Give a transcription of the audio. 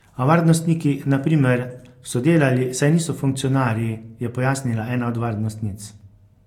A varnostniki, na primer, so delali, saj niso funkcionarji, je pojasnila ena od varnostnic.